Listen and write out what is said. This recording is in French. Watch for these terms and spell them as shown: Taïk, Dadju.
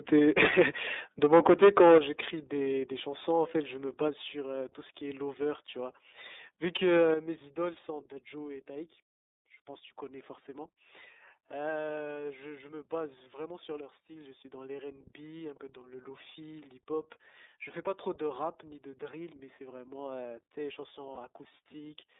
côté, de mon côté, quand j'écris des, des chansons, en fait, je me base sur euh, tout ce qui est lover, tu vois. Vu que euh, mes idoles sont Dadju et Taïk, je pense que tu connais forcément. Euh, je, je me base vraiment sur leur style. Je suis dans l'R&B, un peu dans le lofi, l'hip-hop. Je fais pas trop de rap ni de drill, mais c'est vraiment, euh, tu sais, chansons acoustiques,